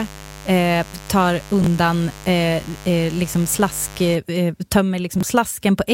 eh, tar undan, eh, eh, liksom slask, eh, tömmer liksom slasken på